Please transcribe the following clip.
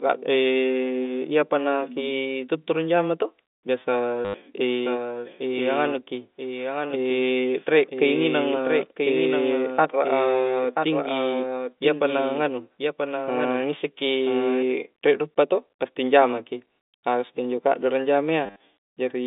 pakua' e' iya pana ki tutturu'i anjama to' biasa e' anu ki' rekke'nginama a'ra a tinggi iya pa'na nganu na ngisse' ki re' diuppa' to' pasti anjamaki' kah haruski injo' ka'doroki anjama' ya, jari'